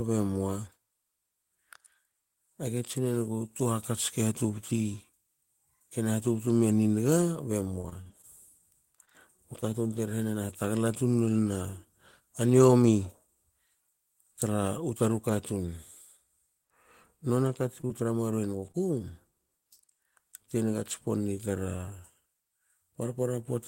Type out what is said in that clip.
kbe mua. age tsinenga twu hakats ke hatubuti kena hatubtu mia ni niga be mua. u katun te rehene naha tagala tun lolna a niomi tra u taru katun. nona kati tra maruei enuguku te niga tsponni tar a parpara pota